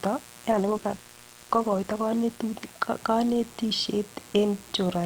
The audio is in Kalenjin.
yani ko kokoito konetutik konetishet en